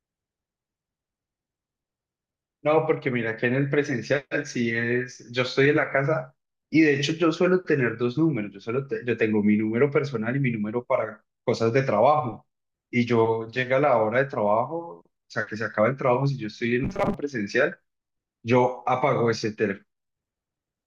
No, porque mira, que en el presencial sí es, yo estoy en la casa y de hecho yo suelo tener dos números, yo solo yo tengo mi número personal y mi número para cosas de trabajo. Y yo llega la hora de trabajo, o sea, que se acaba el trabajo, si yo estoy en un trabajo presencial, yo apago ese teléfono.